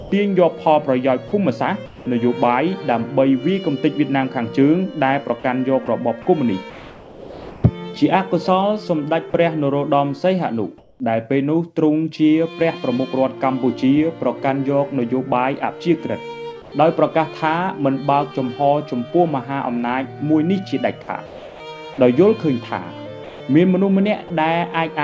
ទាញយកផលប្រយោជន៍ភូមិសាស្ត្រនយោបាយដើម្បីវាយកំទេចវៀតណាមខាងជើង ដែលប្រកាន់យករបបកុម្មុយនីសជាអកុសលសម្ដេចព្រះ នរោត្តមសីហនុដែលពេលនោះទ្រង់ជាព្រះប្រមុខរដ្ឋកម្ពុជា ប្រកាន់យកនយោបាយអព្យាក្រឹតដោយប្រកាសថាមិនបើកចំហចំពោះមហាអំណាចមួយនេះជាដាច់ខាតដោយយល់ឃើញថា មានមនុស្សម្នាក់ដែលអាចអ